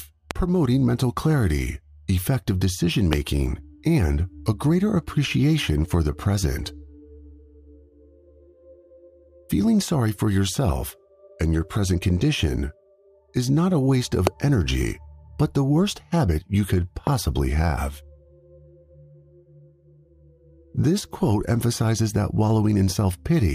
promoting mental clarity, effective decision-making, and a greater appreciation for the present. Feeling sorry for yourself and your present condition is not a waste of energy, but the worst habit you could possibly have. This quote emphasizes that wallowing in self pity